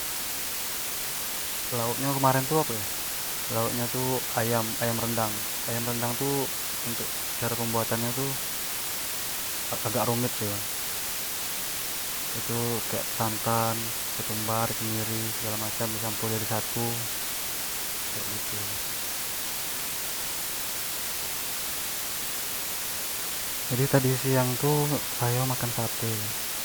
lauk nyo kemaren tu apo yo, lauk nyo tu kemaren ayam rendang, ayam rendang tu, caro pembuatan tu agak rumit sih bang, itu kek santan. ketumbar, kemiri segalo macam di campuri jadi satu kek gitu jadi tadi siang tu sayo makan sate kan.